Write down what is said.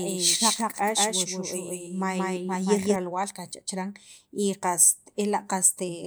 xiraq k'ax, wuxu' may mayir ralwaal qaj cha' chiran y qast y ela' qas